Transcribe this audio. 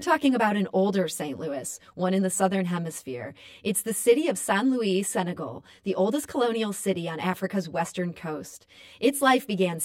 talking about an older St. Louis, one in the southern hemisphere. It's the city of San Louis, Senegal, the oldest colonial city on Africa's western coast. Its life began